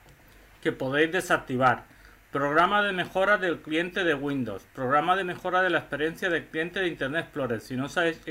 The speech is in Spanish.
que podéis desactivar. Programa de mejora del cliente de Windows. Programa de mejora de la experiencia del cliente de Internet Explorer. Si no usáis